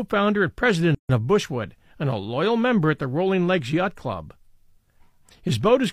founder and president of Bushwood and a loyal member at the Rolling Legs Yacht Club. His boat is